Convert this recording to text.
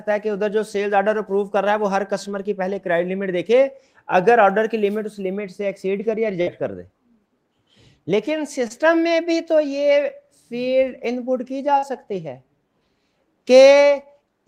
सकता है कि उधर जो सेल्स ऑर्डर अप्रूव कर रहा है वो हर कस्टमर की पहले क्रेडिट लिमिट देखे अगर ऑर्डर की लिमिट उस लिमिट से एक्सीड करिए या रिजेक्ट कर दे लेकिन सिस्टम में भी तो ये फील्ड इनपुट की जा सकती है कि